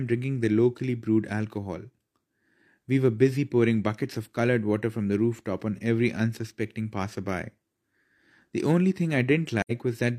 drinking the locally brewed alcohol. We were busy pouring buckets of colored water from the rooftop on every unsuspecting passerby. The only thing I didn't like was that